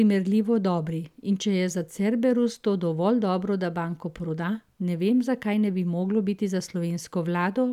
primerljivo dobri, in če je za Cerberus to dovolj dobro, da banko proda, ne vem, zakaj ne bi moglo biti za slovensko vlado,